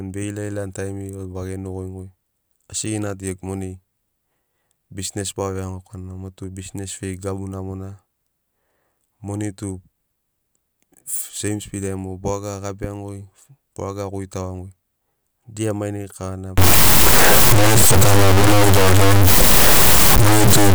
moni beilailani taimiriai vau baḡenogoinigoi. asiḡina tu ḡegu moni bisnes baveiani korana mo tu bisnes vei gabu namona moni tu se- seim spid ai mo boraga gabianḡoi boraga ḡoitaḡoaniḡoi, dia mainai kavana. Mai nai tu kota ma bonari daudaun monai tu